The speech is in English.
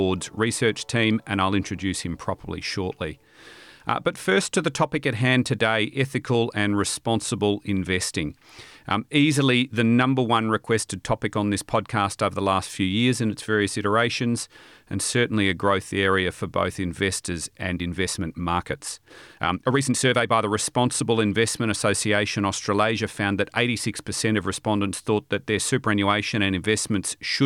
Ords research team, and I'll introduce him properly shortly. Uh, but first to the topic at hand today ethical and responsible investing. Um, easily the number one requested topic on this podcast over the last few years in its various iterations, and certainly a growth area for both investors and investment markets. Um, a recent survey by the Responsible Investment Association Australasia found that 86% of respondents thought that their superannuation and investments should